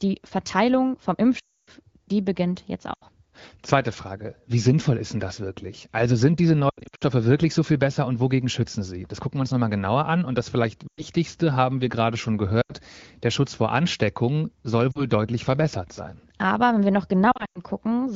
Die Verteilung vom Impfstoff, die beginnt jetzt auch. Zweite Frage. Wie sinnvoll ist denn das wirklich? Also sind diese neuen Impfstoffe wirklich so viel besser und wogegen schützen sie? Das gucken wir uns nochmal genauer an. Und das vielleicht Wichtigste haben wir gerade schon gehört. Der Schutz vor Ansteckung soll deutlich verbessert sein. Aber wenn wir noch genauer hingucken,